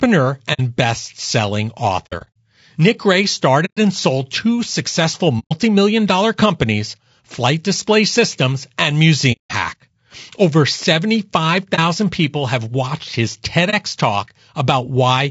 entrepreneur and best selling author. Nick Gray started and sold two successful multi million dollar companies, Flight Display Systems and Museum Hack. Over 75,000 people have watched his TEDx talk about why